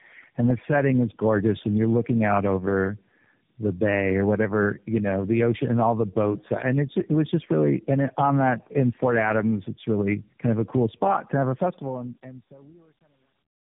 And the setting is gorgeous, and you're looking out over the bay or whatever you know the ocean and all the boats and it, it was just really and on that in fort adams it's really kind of a cool spot to have a festival and and so we were kind of won over